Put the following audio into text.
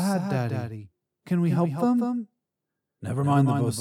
sad, Daddy. Can we help them? Never mind the